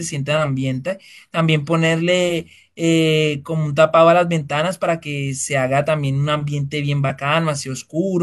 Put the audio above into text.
sienta en ambiente. También ponerle eh, como un tapado a las ventanas para que se haga también un ambiente bien bacano, así oscuro,